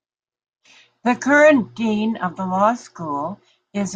The current dean of the law school is